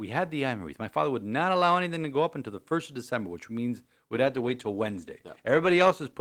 we had the wreath. My father would not allow anything to go up until the first of December, which means we'd have to wait till Wednesday. Yeah. Everybody else was putting